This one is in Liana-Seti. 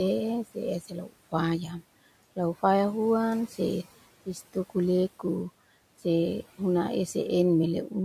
tehe, se hese lau ufayam, lau ufaya huan se istuku leku, se huna'en mili